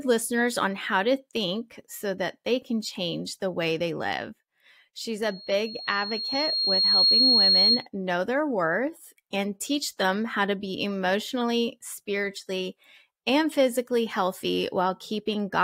listeners on how to think so that they can change the way they live. She's a big advocate with helping women know their worth and teach them how to be emotionally, spiritually, and physically healthy while keeping